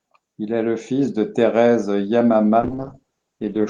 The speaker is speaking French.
Il est le fils de Thérèse Yamaman et de